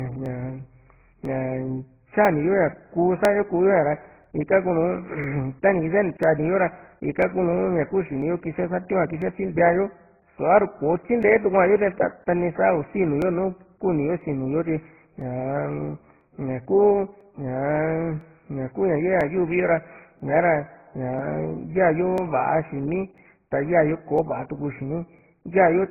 ña ña tyani yo ña kuu saýo kuyo ña´ra ika kunu tani kísia ni tyani yo ra ika kunu ñaku xiniyoni kísia satiun a ni kísia tyintea yo só a ru kò´o tyintee tukua yo ra tani sa isinu yo nú kuni yo sinu yo tyi ñaa ñaku ñaa-n ñaku ña yaé ña yuvi ra sa´ra ña ya yo va´a xini ta ya yo kò´o vaá tuku xini yayo